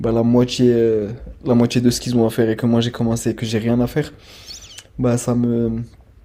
bah, la moitié, euh, la moitié de ce qu'ils ont à faire et que moi j'ai commencé et que j'ai rien à faire, bah ça me,